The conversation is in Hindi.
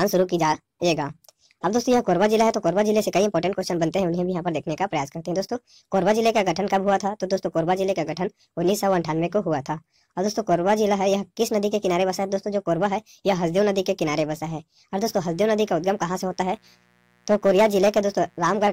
शुरू किया जाएगा अब दोस्तों यहाँ कोरबा जिला है तो कोरबा जिले से कई इंपॉर्टेंट क्वेश्चन बनते हैं उन्हें भी यहाँ पर देखने का प्रयास करते हैं दोस्तों कोरबा जिले का गठन कब हुआ था तो दोस्तों कोरबा जिले का गठन उन्नीस को हुआ था और दोस्तों कोरबा जिला है यह किस नदी के किनारे बसा है दोस्तों जो कोरबा है यह हसदेव नदी के किनारे बसा है और दोस्तों हसदेव नदी का उद्गम कहाँ से होता है तो कोरिया जिले के दोस्तों रामगढ़